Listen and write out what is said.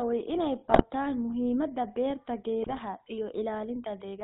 waa in ay bartaan muhiimada beerta geedaha iyo ilaalinta